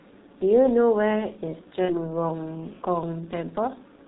do you know where is Zhen Ren Gong Temple